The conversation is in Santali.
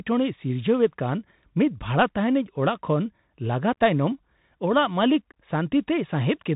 ᱮᱴᱠᱮᱴᱚᱲᱮᱭ ᱥᱤᱨᱡᱟᱹᱣᱮᱫ ᱠᱟᱱ ᱢᱤᱫ ᱵᱷᱟᱲᱟ ᱛᱟᱦᱮᱱᱤᱡᱽ ᱚᱲᱟᱜ ᱠᱷᱚᱱ ᱞᱟᱜᱟ ᱛᱟᱭᱱᱚᱢ ᱚᱲᱟᱜ ᱢᱟᱹᱞᱤᱠ ᱥᱟᱹᱱᱛᱤᱛᱮᱭ ᱥᱟᱸᱦᱮᱫᱽ